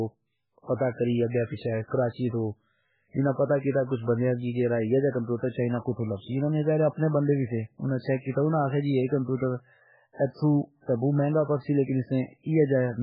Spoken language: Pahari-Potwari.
اپروپتا کری اگہ پچھہ کراچی تو انا پتا کیتا کجا بندیا کی یرا اییہ جا کمپیوٹر چائی نا کتھو لبسی ،انا نا ذائر آ اپنے بندے وی سےانا چیک کیتا انا آکھیا کہ اے کمپیوٹر اتھو تہ مہنگا پڑسی لیکن اسنا اییہ جا